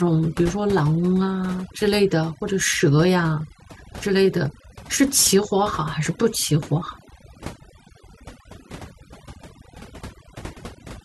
种比如说狼啊之类的，或者蛇呀之类的，是起火好还是不起火好？